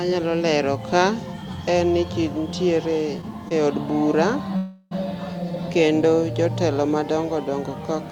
anyalo lero ka en ni jii nitiere e od bura kendo jotelo madongo dongo kaka